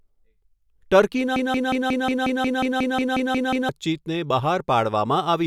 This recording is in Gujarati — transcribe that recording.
ટર્કીના વાતચીતને બહાર પાડવામાં આવી